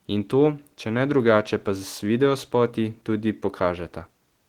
In to, če ne drugače pa z videospoti, tudi pokažeta.